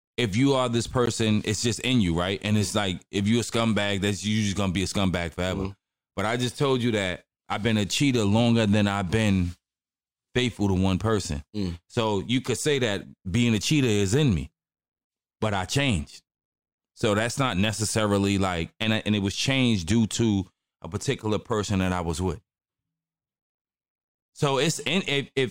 if you are this person, it's just in you, right? And it's like if you're a scumbag, that's you just gonna be a scumbag forever. Mm-hmm. But I just told you that I've been a cheater longer than I've been faithful to one person. Mm. So you could say that being a cheater is in me, but I changed. So that's not necessarily like, and I, and it was changed due to a particular person that I was with. So it's in if, if